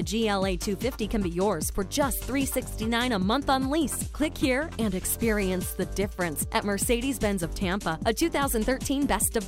GLA 250 can be yours for just $369 a month on lease. Click here and experience the difference at Mercedes Benz of Tampa, a 2013 Best of